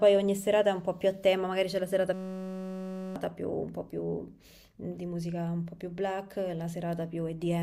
poi ogni serata è un po' più a tema, magari c'è la serata serata più, un po' più mh, di musica un po' più black, la serata più EDM,